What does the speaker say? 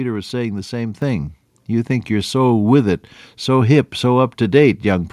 was saying the same thing. You think you're so with it, so hip, so up to date, young